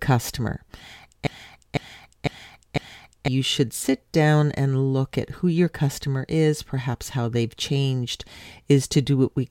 customer. you should sit down and look at who your customer is, perhaps how they've changed, is to do what we